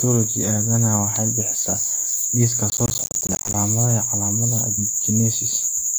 Ontology aadanaha waxay bixisaa liiska soo socda ee calaamadaha iyo calaamadaha Achondrogenesis.